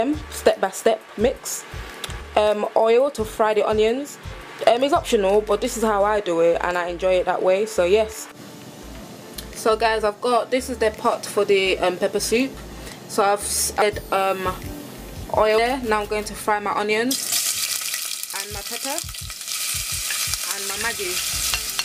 them step by step mix um, oil to fry the onions um, it's optional but this is how I do it and I enjoy it that way so yes so guys I've got this is the pot for the um, pepper soup so I've, heated um, oil there. Now I'm going to fry my onions and my pepper and my Maggi.